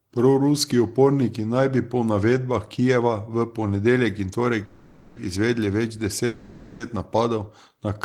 Proruski uporniki naj bi po navedbah Kijeva v ponedeljek in torek izvedli več deset napadov na